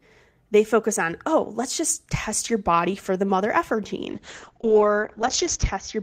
they focus on, oh, let's just test your body for the mother effer gene, or let's just test your